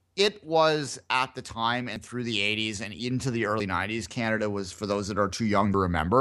it was at the time and through the 80s and into the early 90s canada was for those that are too young to remember